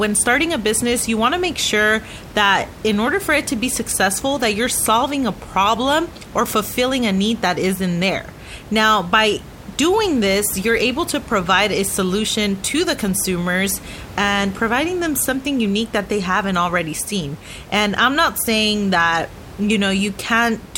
When starting a business, you want to make sure that in order for it to be successful, that you're solving a problem or fulfilling a need that isn't there. Now, by doing this, you're able to provide a solution to the consumers and providing them something unique that they haven't already seen. And I'm not saying that you know, you can't